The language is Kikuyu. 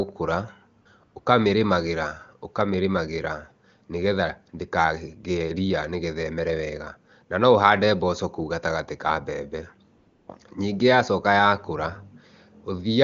gũkũra, ũkamĩrĩmagĩra, ũkamĩrĩmagĩra nĩgetha ndĩkagĩe ria nĩgetha ĩmere wega, na no ũhande mboco kũu gatagatĩ ka mbembe. Ningĩ yacoka yakũra, ũthiaga